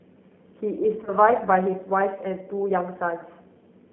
he is survive by his wife and two young sons